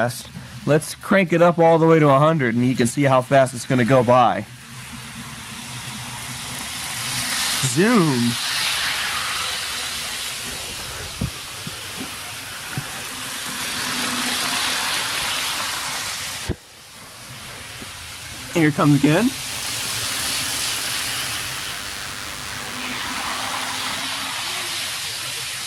fast. Let's crank it up all the way to 100 and you can see how fast it's going to go by. Zoom. Here it comes again.